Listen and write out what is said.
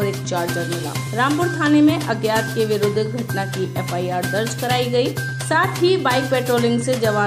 और एक चार्जर मिला रामपुर थाने में अज्ञात के विरुद्ध घटना की एफआईआर दर्ज कराई गई साथ ही बाइक पेट्रोलिंग से जवानों